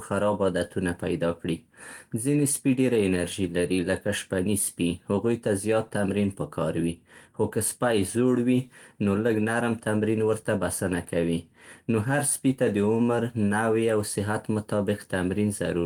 خراب عادتونه پیدا کړي. ځینې سپي ډېره انرژي لري، لکه شپني سپي، هغوی ته زیات تمرین پکار وي. خو که سپی زوړ وي؛ نو لږ نرم تمرین ورته بسنه کوي. نو هر سپي ته د عمر، نوعې، او صحت مطابق تمرین ضرور